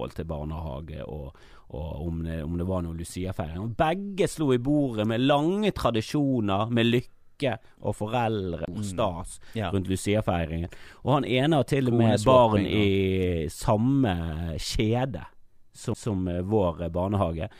til barnehage og, og om, det, om det var noe Lucia-feiring. Begge slo i bordet med lange tradisjoner, med lykke og foreldre mm. stas mm. ja. rundt Lucia-feiringen. Og han ene har til og med barn i samme kjede som vår barnehage.